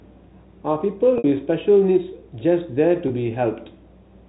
are people with special needs just there to be helped